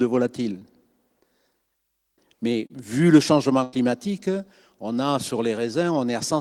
de volatiles Mais vu le changement climatique, on a sur les raisins, on est à